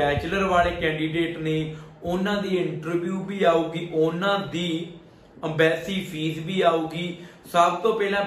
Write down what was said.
bachelor ਵਾਲੇ candidate ਨੇ ਉਹਨਾਂ ਦੀ ਇੰਟਰਵਿਊ ਵੀ ਆਊਗੀ ਉਹਨਾਂ ਦੀ ਅੰਬੈਸੀ ਫੀਸ ਵੀ ਆਊਗੀ ਸਭ ਤੋਂ ਪਹਿਲਾਂ